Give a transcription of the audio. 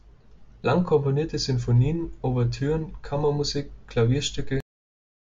Lang komponierte Sinfonien, Ouvertüren, Kammermusik, Klavierstücke,